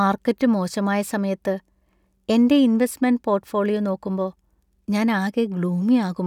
market മോശമായ സമയത്ത് എന്‍റെ ഇൻവെസ്റ്റ്മെൻ്റ് പോർട്ട്‌ഫോളിയോ നോക്കുമ്പോ ഞാൻ ആകെ ഗ്ലൂമി